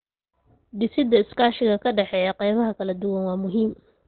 Dhisidda iskaashiga ka dhexeeya qaybaha kala duwan waa muhiim.